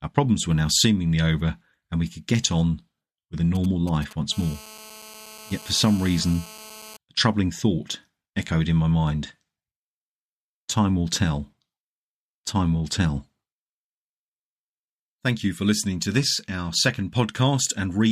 Our problems were now seemingly over, and we could get on with a normal life once more. Yet for some reason, a troubling thought echoed in my mind. Time will tell. Time will tell. Thank you for listening to this, our second podcast and